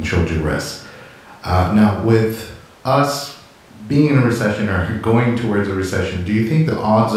duress. Uh, now, with us being in a recession or going towards a recession, do you think the odds